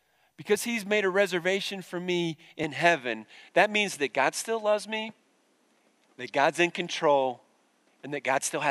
because he's made a reservation for me in heaven, that means that God still loves me, that God's in control, and that God still has